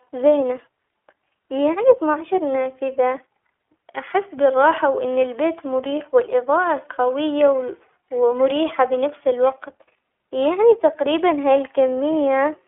زينة يعني اثنا عشر نافذة أحس بالراحة وإن البيت مريح والإضاءة قوية وال- ومريحة بنفس الوقت، يعني تقريباً هالكمية